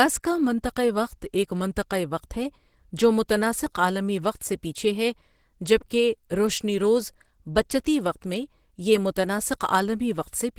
Alaska منطقۂ وقت ایک منطقۂ وقت ہے جو متناسق عالمی وقت سے پیچھے ہے، جبکہ روشنیروز بچتی وقت میں یہ متناسق عالمی وقت سے